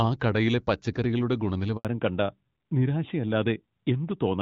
ആ കടയിലെ പച്ചക്കറികളുടെ ഗുണനിലവാരം കണ്ടാ നിരാശയല്ലാതെ എന്ത് തോന്നാനാ.